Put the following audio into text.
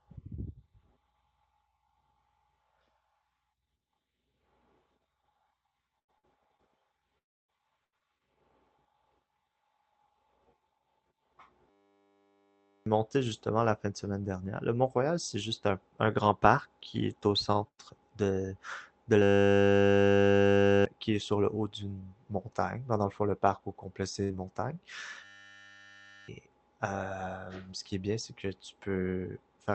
monté justement la fin de semaine dernière. Le Mont-Royal, c'est juste un, un grand parc qui est au centre de, de la qui est sur le haut d'une montagne. Ben, dans le fond, le parc au complet, c'est une montagne. euh, ce qui est bien, c'est que tu peux faire